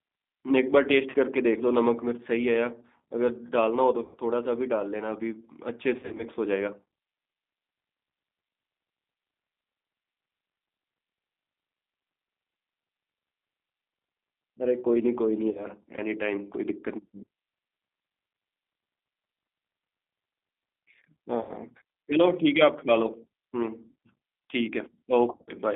एक बार टेस्ट करके देख लो नमक मिर्च सही है या अगर डालना हो तो थोड़ा सा भी डाल लेना अभी अच्छे से मिक्स हो जाएगा अरे कोई नहीं कोई नहीं यार एनी टाइम कोई दिक्कत नहीं हाँ चलो ठीक है आप खा लो हम्म ठीक है ओके